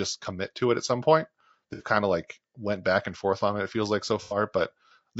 just commit to it at some point. They've kind of like went back and forth on it. It feels like so far, but